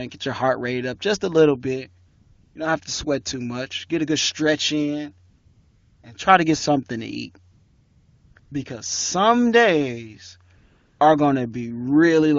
get your heart rate up just a little bit. You don't have to sweat too much. Get a good stretch in and try to get something to eat. Because some days are going to be really